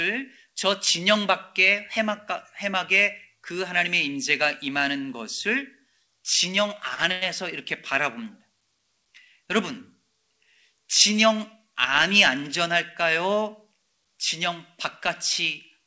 것을 저 진영 밖에 회막 회막에 그 하나님의 임재가 임하는 것을 진영 안에서 이렇게 바라봅니다. 여러분, 진영 안이 안전할까요? 진영 바깥이